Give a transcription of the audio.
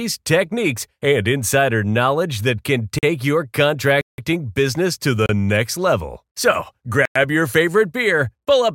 techniques, and insider knowledge that can take your contracting business to the next level. So, grab your favorite beer, pull up